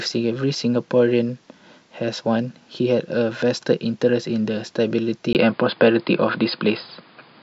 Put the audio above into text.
if every Singaporean has one he has a vested interest in the stability and prosperity of this place